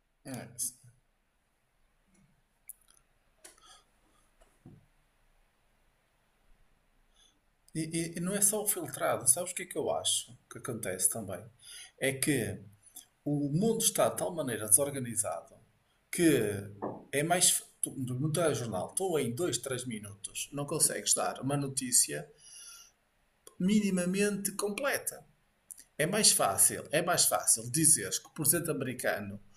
é? e- e não é só o filtrado. Sabes o que é que eu acho que acontece também? É que O mundo está de tal maneira desorganizado que é mais. f- Tu, no telejornal, tu em dois três minutos não consegues dar uma notícia minimamente completa. É mais fácil, é mais fácil dizeres que o presidente americano